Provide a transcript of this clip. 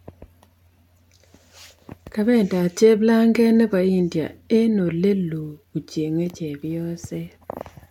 Kabendat cheplanget nebo india eng ole loo kochengee chepyoset